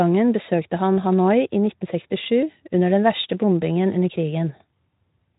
gangen besøkte han Hanoi i 1967 under den verste bombingen under krigen.